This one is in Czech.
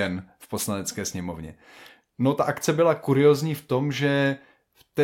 poslanecké sněmovně. No ta akce byla kuriozní v tom, že v ten